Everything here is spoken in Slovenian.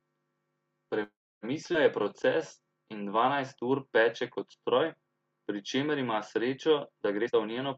Premislila je proces in dvanajst ur peče kot stroj, pri čemer ima srečo, da gresta v njeno